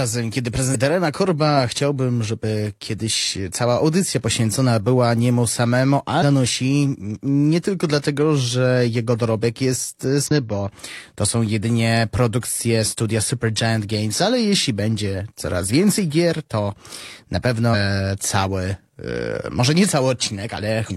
razem, kiedy prezentuję Darena Korba, chciałbym, żeby kiedyś cała audycja poświęcona była niemu samemu, ale zanosi. Nie tylko dlatego, że jego dorobek jest bo to są jedynie produkcje studia Supergiant Games, ale jeśli będzie coraz więcej gier, to na pewno poświęcę cały, e, może nie cały odcinek, ale godzinę.